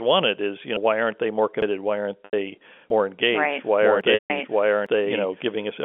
wanted is you know why aren't they more committed why aren't they more engaged right. why aren't they you know giving us